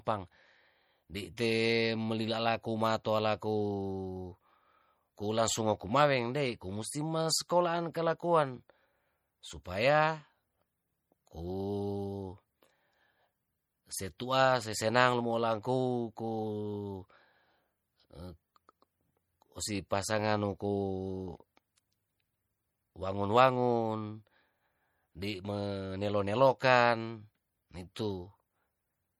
di te melilanga kuma toalaku kuolasung o'kumaweng dei ko musti sekolaan kalakuan supaya kou se tua se senang lomolakou, kou si pasangan no kuo wangon wangon di' me nelo nelokan itu.